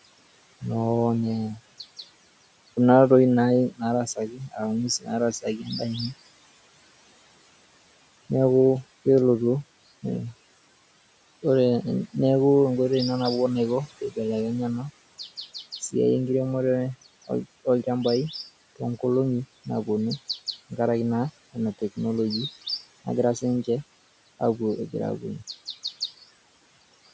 kuna doi naarasaki endaa ino. Neeku enkoitoi ina nabo naiko peibelekenya ena siai enkiremore olchambai toonkolong'i naapuonu tenkarake naa ena Technology nagira sii ninche aapuo egira aapuonu.